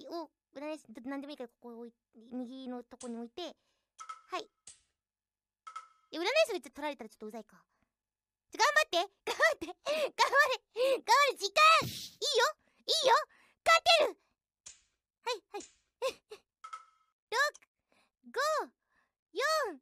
師を占い師何でもいいからここ置い右のとこに置いてはいいや占い師が取られたらちょっとうざいか頑張って頑張って頑張れ頑張れ時間いいよいいよ勝てるはいはい 六五四三